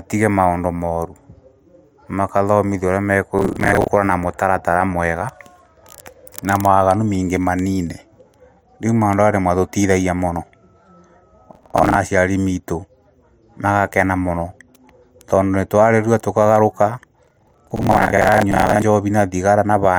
matige maũndũ mooru, makathomithio ũrĩa megũkũra mũtarara mwega, na mawaganu meingĩ manine, rĩu maũndũ arĩa matũtithagia mũno ona aciari miitũ magakena mũno tondũ nĩtwarĩrua tũkagarũrũka, kwĩ mwanake aranyuaga njovi na thigara na